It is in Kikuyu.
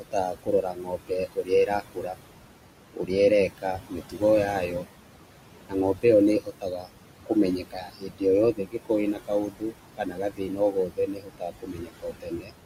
tũhotaga kũrora ng'ombe ũrĩa ĩra kũra, ũrĩa ĩreka, mĩtugo yayo, na ng'ombe ĩyo nĩ ĩhothaga kũmenyeka hĩndĩ o yothe ĩna kaũndũ kana gathĩna o gothe nĩhotaga kũmenyeka tene,